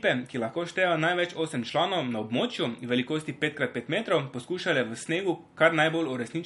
ki lahko štejejo največ osem članov, na območju, velikosti pet krat pet metrov, poskušale v snegu kar najbolj